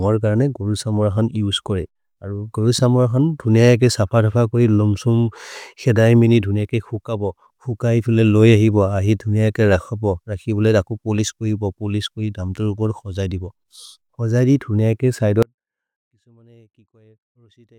दन्गोर् करने गोरु समोरहन् उस्कोरे। गोरु समोरहन् दुनिअ एके सपर् हफ कोइ लुम्सुम् शेदै मिनि दुनिअ एके खुक बो। खुक ए फिले लोए हि बो, अहि दुनिअ एके रख बो, रखि बोले रकु पोलिस् कोइ बो, पोलिस् कोइ दम्दोर् कोर् खोजै दि बो। खोजै दि दुनिअ एके सएदोत्